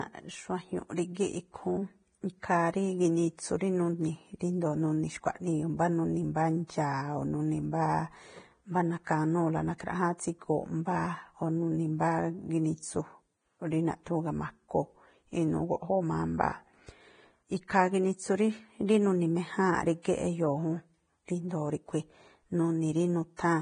náa̱ꞌ xuajiu̱nꞌ rígíꞌ ikhúún, ikhaa rí ginitsu rí nuni̱ ríndo̱o nuni̱ xkua̱ꞌnii, mbá nuni̱ mbá ndxaa̱ o̱ nuni̱ mbá na̱ka̱núu̱la nakhráꞌjáán tsiguuꞌ mbáá, o̱ nuni̱ mbá ginitsu rí naꞌthúún gamaku, inuu guꞌjóó mámbaa. Ikhaa ginitsu rí rí nuni̱méjáa̱nꞌ rígíꞌ e̱yo̱o̱ jún, ríjndo̱o ríꞌkhui̱ nuni̱ rí nutháa̱n